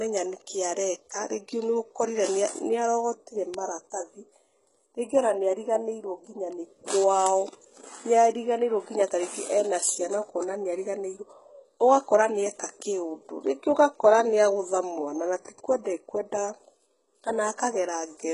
nĩkĩ areka, rĩngĩ nĩũkorire nĩarogotire maratathi, rĩngĩ ona nĩariganĩirwo nginya nĩ kwao, nĩariganĩirwo nginya tarĩngĩ ena ciana, ũkona nĩariganĩirwo, ũgakora nĩeka kĩũndũ. Rĩngĩ ũgakora nĩagũtha mwana na tikwenda akwendaga, kana akagero ngero